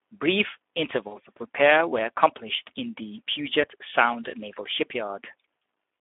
Brief intervals of repair were accomplished in the Puget Sound Naval Shipyard.